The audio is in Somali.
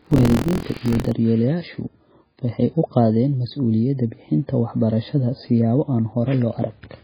Waalidiinta iyo daryeelayaashu waxay u qaadeen mas'uuliyadda bixinta waxbarashada siyaabo aan hore loo arag .